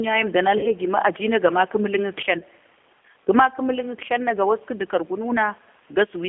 ya yee, əmdannan heegi na na i ajabi miling əkjlan, gumaki miling əkjtan na ga waku du kargunan na ga zuwi